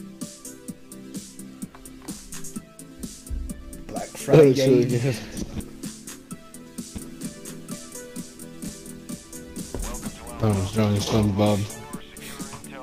Black oh, Friday. That really good. I was drawing some Bob.